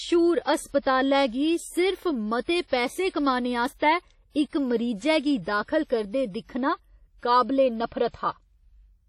मश्हूर अस्पतालै गी सिर्फ मते पैसे कमाने आस्तै इक मरीजै गी दाखल करदे दिक्खना काबले नफरत हा।